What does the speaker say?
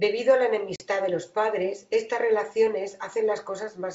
Debido a la enemistad de los padres, estas relaciones hacen las cosas más